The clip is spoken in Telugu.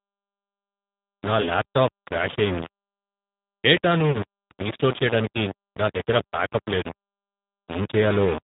నా ల్యాప్టాప్ క్రాష్ అయింది, డేటాను రీస్టోర్ చేయడానికి నా దగ్గర బ్యాకప్ లేదు, ఏం చెయ్యాలో